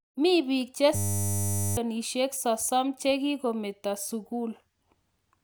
Mii tibiik chesire milionishek sosom chekikometo sugul